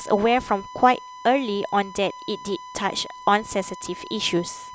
aware from quite early on that it did touch on sensitive issues